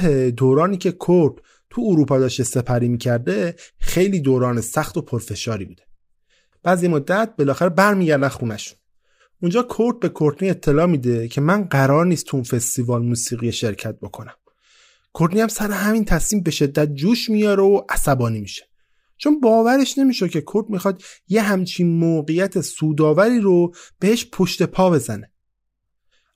دورانی که کرد تو اروپا داشت سپری میکرده خیلی دوران سخت و پرفشاری بوده بعضی مدت بالاخره برمیگردن خونشون اونجا کورت به کورتنی اطلاع میده که من قرار نیست تو اون فستیوال موسیقی شرکت بکنم کورتنی هم سر همین تصمیم به شدت جوش میاره و عصبانی میشه چون باورش نمیشه که کرد میخواد یه همچین موقعیت سوداوری رو بهش پشت پا بزنه